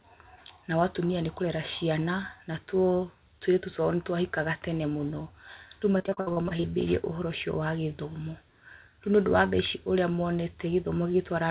nao atumia nĩ kũrera ciana, na tuo tũirĩtu twao nĩ twahikaga tene mũno, rĩu matiakoragwo mahĩbĩirie ũhoro ũcio wa gĩthomo, rĩu nĩ ũndũ wa thaa ici ũrĩa monete gĩthomo gĩgĩtwara